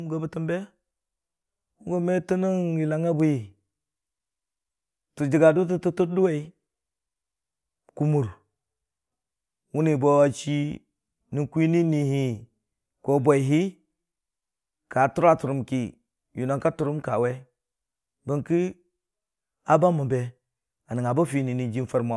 go batəmbe mo me tən nən yillang bwi tə jəggə dʊtə tə dʊwəi ra kʊmar wʊ ni bo ə chii nən kwini ni hi ko bwəi hi kə tora tʊrʊm ki yʊnəng kə torʊmang kə we, barki ə baman be ə nəngngə ba fini nən jimo həngʊ